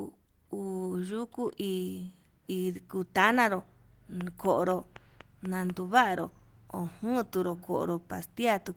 uu yukú hi kutanaró konró ndaduvaru ho njuturu konto pastilla tuu